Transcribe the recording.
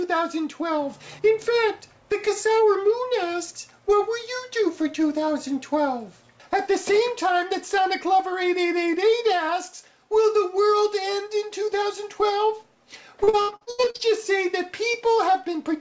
2012. In fact, the Kasaur Moon asks, what will you do for 2012? At the same time that Sonic Lover 8888 asks, will the world